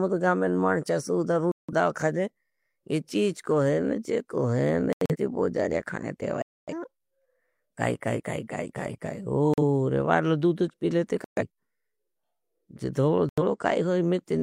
दो गामें मनचा सूधा रूटो दाओ खाजे। ये चीज को है न जे को है न ती बोजारी खाने ते वाई दिया। काई काई काई काई काई काई। ओरे वारल दूदूज पीले ते दोलो दोलो काई है मैं ती